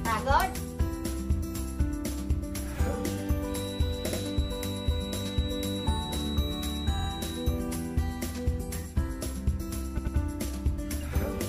Pagod?